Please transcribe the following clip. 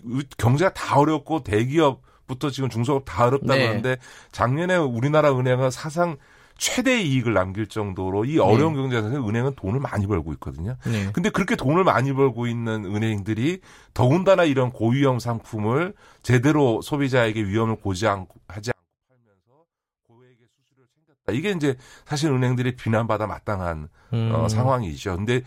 경제가 다 어렵고 대기업 부터 지금 중소업 다 어렵다 네. 그는데 작년에 우리나라 은행은 사상 최대 이익을 남길 정도로 이 어려운 네. 경제상에서 은행은 돈을 많이 벌고 있거든요. 네. 근데 그렇게 돈을 많이 벌고 있는 은행들이 더군다나 이런 고위험 상품을 제대로 소비자에게 위험을 고지하지 않고 이게 이제 사실 은행들이 비난받아 마땅한 음. 어, 상황이죠. 근데